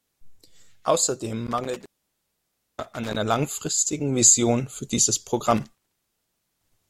Außerdem einer langfristigen Vision für dieses Programm.